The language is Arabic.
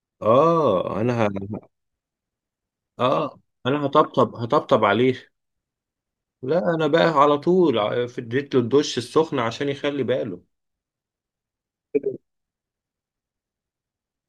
اه انا ه... اه انا هطبطب هطبطب عليه لا انا بقى على طول ع- اديت له الدش السخن عشان يخلي باله